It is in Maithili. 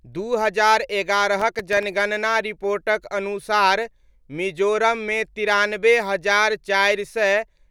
दू हजार एगारहक जनगणना रिपोर्टक अनुसार मिजोरममे तिरानब्बे हजार चारि सय